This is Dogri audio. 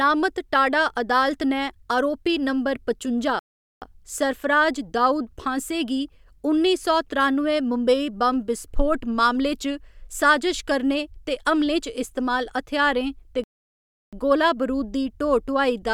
नामत टाडा अदालत ने आरोपी बंबर पचुंजा, सरफराज दाऊद फांसे गी उन्नी सौ त्रानुए मुंबई बम्ब बिसफोट मामले च, साजिश करने ते हमलें च इस्तेमाल हथ्यारें ते गोला बरूद दी ढो ढुआई दा